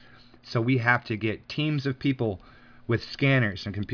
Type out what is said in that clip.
So we have to get teams of people with scanners and computers